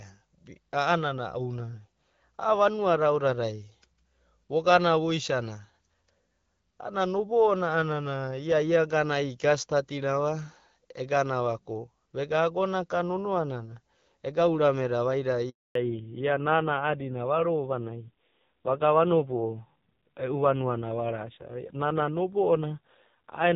a. A’a vanua da aodadai, vogana voisa da, ana nobo’o na, ka iagan ka starti rava egana va ko agona ka nonoana a’adina vagana va nobo’o eu vanua na varasia dia vrgana mara